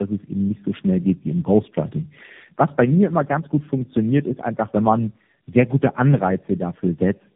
dass es eben nicht so schnell geht wie im Ghostwriting. Was bei mir immer ganz gut funktioniert, ist einfach, wenn man sehr gute Anreize dafür setzt,